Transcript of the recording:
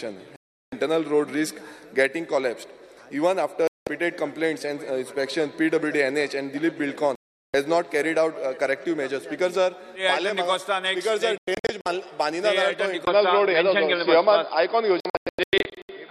internal road risk getting collapsed? even after repeated complaints and uh, inspection, PWD, NH, and Dilip Bilkon has not carried out uh, corrective measures. Speaker sir, Speaker sir, drainage बांदिना जाल्यार तो internal road हेमान icon